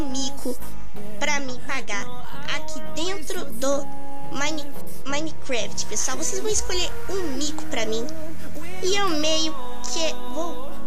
mico para mim pagar aqui dentro do Mine, Minecraft, pessoal. Vocês vão escolher um mico pra mim. E eu meio que vou